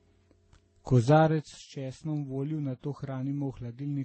Kozarec s česnom v olju nato hranimo v hladilniku